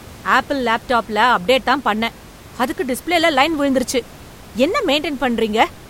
Apple லேப்டாப்ல, update தான் பண்ணேன், அதுக்கு டிஸ்ப்ளேல லைன் விழுந்திருச்சு? என்ன மெயின்டைன் பண்றீங்க.